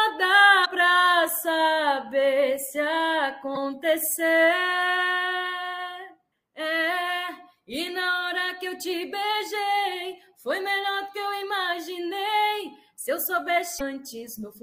dá pra saber se acontecer. É, e na hora que eu te beijei, foi melhor do que eu imaginei. Se eu soubesse, antes. No